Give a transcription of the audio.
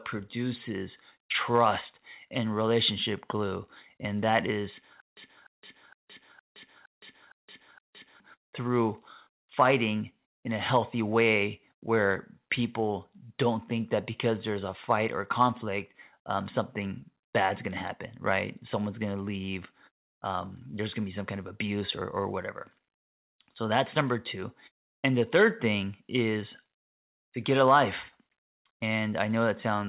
produces trust and relationship glue. And that is through fighting in a healthy way where people don't think that because there's a fight or conflict, um, something bad's going to happen, right? Someone's going to leave. Um, there's going to be some kind of abuse or, or whatever. So that's number two. And the third thing is to get a life. And I know that sounds